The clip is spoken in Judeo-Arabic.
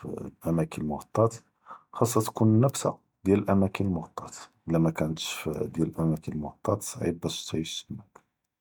אלאמאקין אלמכעוטה, ח’אסהא תיכון נאקיסה דיאל אלאמאקין אלמכעוטה, אלא מאכאנטש פ דיאל אלאמאקין אלמכעוטה ס’עיב באש ת’עיש